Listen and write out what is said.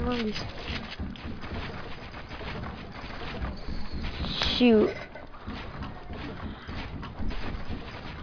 my zombies. Shoot.